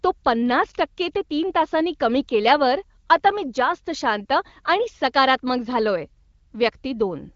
तो पन्नास टक्के ते तीन तासांनी कमी केल्यावर आता मी जास्त शांत आणि सकारात्मक झालोय. व्यक्ती दोन